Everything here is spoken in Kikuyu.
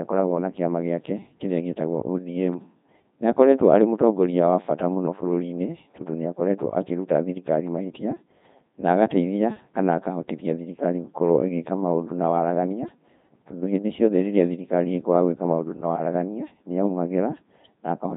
akoragwo na kĩama gĩake kĩrĩa gĩtagwo ODM. Nĩ akoretwo arĩ mũtongoria wa bata mũno bũrũri-inĩ, tondũ nĩ akoretwo akĩruta thirikari mahĩtia, na agateithia kana akahotithia thirikari gũkorwo ĩgĩka maũndũ na waragania, tondũ hĩndĩ ciothe rĩrĩa thirikari ĩkwaga gwĩka maũndũ na waragania, nĩ aumagĩra, na akahota